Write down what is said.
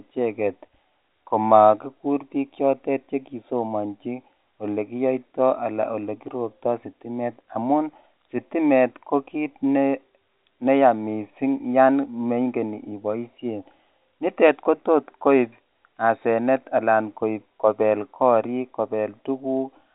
echeket komakikur biik chotet chekisomonchi olekiyoito alaa olekirobto sitimet amun sitimet ko kiit neya mising yoon meng'en iboishen, nitet kotot koib asenet alaan koib kobel korik kobel tukuk